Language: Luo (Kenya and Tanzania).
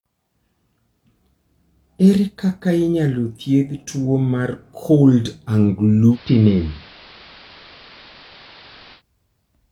Ere kaka inyalo thiedh tuwo mar cold agglutinin?